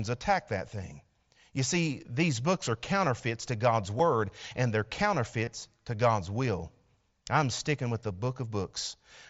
attack that thing. You see, these books are counterfeits to God's Word, and they're counterfeits to God's will. I'm sticking with the book of books.